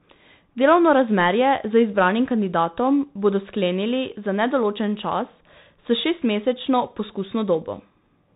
Delovno razmerje z izbranim kandidatom bodo sklenili za nedoločen čas s šestmesečno poskusno dobo.